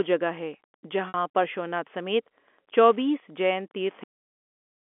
جگہ ہے جہاں پرشواناتھ سمیت چوبیس جین تیرتھنکروں